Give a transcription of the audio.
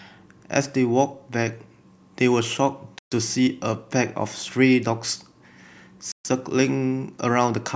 as they walked back they were shocked to see a pack of stray dogs circling around the